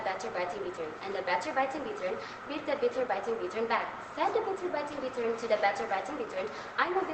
better biting bittern, and a better biting bittern beat the bitter biting bittern back. Said the bitter biting bittern to the better biting bittern, I'm a